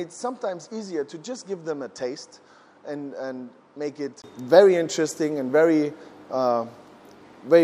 it's sometimes easier to just give them a taste and, and make it very interesting and very uh,